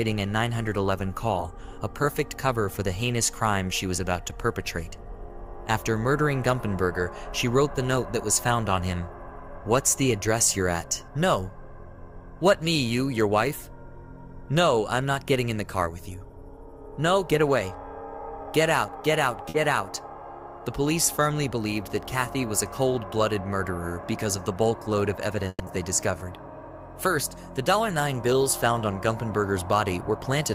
a 911 call, a perfect cover for the heinous crime she was about to perpetrate. After murdering Gumpenberger, she wrote the note that was found on him. What's the address you're at? No. What me, you, your wife? No, I'm not getting in the car with you. No, get away. Get out, get out, get out. The police firmly believed that Kathy was a cold-blooded murderer because of the bulk load of evidence they discovered. First, the $9 bills found on Gumpenberger's body were planted